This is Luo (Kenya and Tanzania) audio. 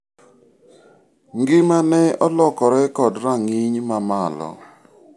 ngima na olokore kod ranying' mamalo